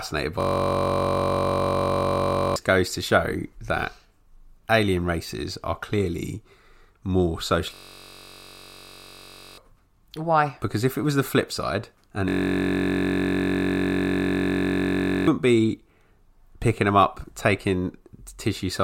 fascinated by just goes to show that alien races are clearly more socially Why? Because if it was the flip side and wouldn't be picking them up, taking tissue